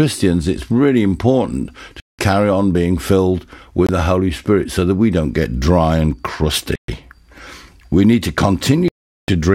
Christians, it's really important to carry on being filled with the Holy Spirit so that we don't get dry and crusty. We need to continue to drink